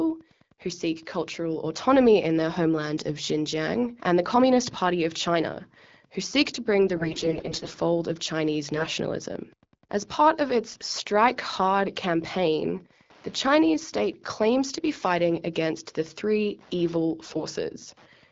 who seek cultural autonomy in their homeland of Xinjiang, and the Communist Party of China, who seek to bring the region into the fold of Chinese nationalism. As part of its Strike Hard campaign, the Chinese state claims to be fighting against the three evil forces